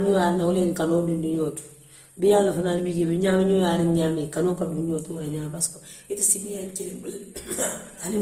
ñaamiñonyaa wo le ye n kanoodundi ñonto. Beeyaŋolu fanaŋ be ñaamiñon yaariŋ ñaamiŋ wo le ye i kanoo dundi ñonto wo le ñaama, parisek ite la kiliŋ